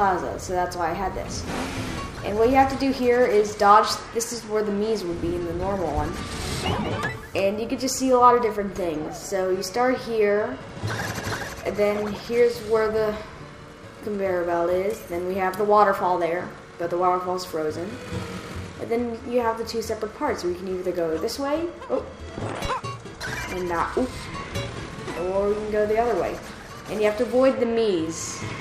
Plaza, so that's why I had this. And what you have to do here is dodge. This is where the Mii's would be in the normal one and you can just see a lot of different things. So you start here, and then here's where the conveyor belt is. Then we have the waterfall there, but the waterfall's frozen. And then you have the two separate parts. We can either go this way, oh, and that, oof, or we can go the other way. And you have to avoid the Mii's,